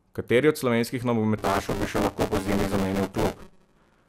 Kateri od slovenskih nogometašev bi še lahko pozimi zamenjal klub?